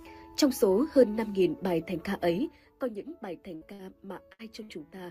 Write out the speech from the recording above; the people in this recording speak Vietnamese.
Trong số hơn 5.000 bài thánh ca ấy, có những bài thánh ca mà ai trong chúng ta